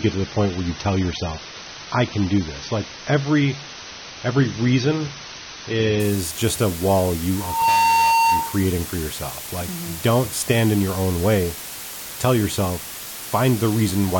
get to the point where you tell yourself I can do this. Like every every reason is just a wall you are climbing up and creating for yourself. Like, mm-hmm. don't stand in your own way. Tell yourself, find the reason why